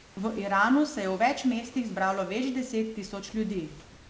V Iranu se je v več mestih zbralo več deset tisoč ljudi.